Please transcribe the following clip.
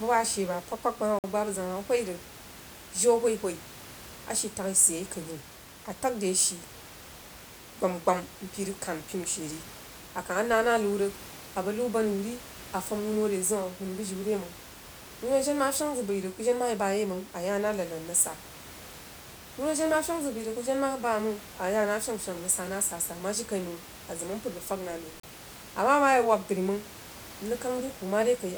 Buh bah she abakpag kpag bəg mah hoo gbay a zang a mah hoi rig jiu a whai whai ashitaghi sid ayai kən hini a tag dri a shii gbam gbam npəy rig khan pinu she re a kah mah nah nah liu rig a boh kiu bani wuh ri a fahm whuno re zəunh rig huun bujiu ri mang, wuno jen mah fyang zəg bəi rig kuh jen mah yi bayaimang a yah nah aladlad mrig sah wuno jen mah fyang zəg bəi rig kuh jen mah yi ba mang a yah nah a fyang fyang mrig sah nah asahsah mah jirikaimang a zəm npər rig fag nah a men mang a mah amoh yi a wag dri mang mrig kang dri kuh mare kai